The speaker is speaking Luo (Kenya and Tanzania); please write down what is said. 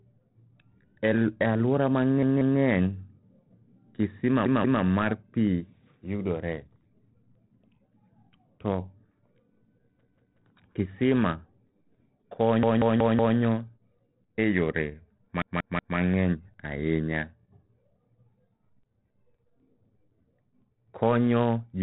E alwora mang'eny kisima mar pi yudore, to kisima konyo e yore mang'eny ahinya. Konyo ji